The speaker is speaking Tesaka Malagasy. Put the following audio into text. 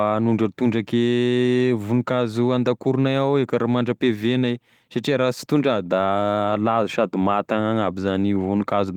hagnondratondraky voninkazo andakorognay ao eky rô mandram-piaviagnay, satria raha sy tondraha da halazo sady maty agny agnaby zany io voninkazo io